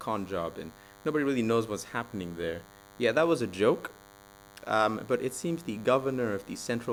con job and nobody really knows what's happening there. Yeah, that was a joke. Um, but it seems the governor of the Central